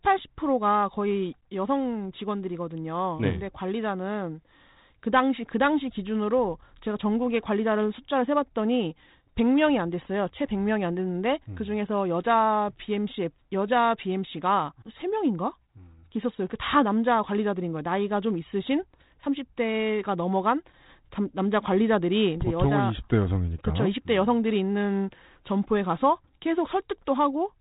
80%가 거의 여성 직원들이거든요. 네. 근데 관리자는 그 당시 그 당시 기준으로 제가 전국의 관리자를 숫자를 세 봤더니 100명이 안 됐어요. 채 100명이 안 됐는데 음. 음. 그 중에서 여자 BMC 여자 BMC가 3명인가? 있었어요. 그 다 남자 관리자들인 거예요. 나이가 좀 있으신 30대가 넘어간 남자 관리자들이 이제 보통은 여자 20대 여성이니까 그렇죠. 20대 여성들이 있는 점포에 가서 계속 설득도 하고